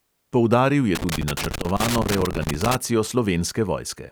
Poudaril je tudi načrtovano reorganizacijo slovenske vojske.